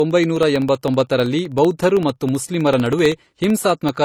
ಒಂಬೈನೂರ ಎಂಬತ್ತೊಂಬತ್ತರಲ್ಲಿ, ಬೌದ್ಧರು ಮತ್ತು ಮುಸ್ಲಿಮರ ನಡುವೆ ಹಿಂಸಾತ್ಮಕ